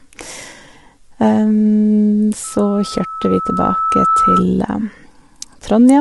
Så kjørte vi tilbake til Trondhjem.